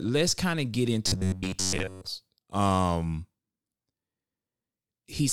let's kind of get into the details. Um, he